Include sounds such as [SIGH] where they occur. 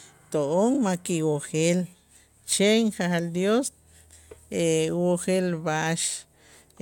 to'on ma' kiwojel chen jajal Dyos [HESITATION] uyojel b'a'ax